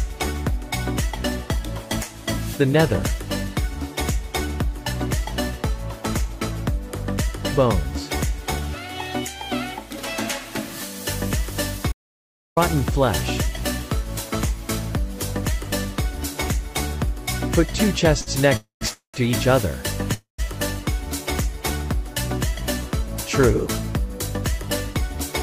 The Nether bones, rotten flesh. Put two chests next to each other. True.